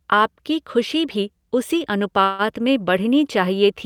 आपकी खुशी भी उसी अनुपात में बढनी चाहिए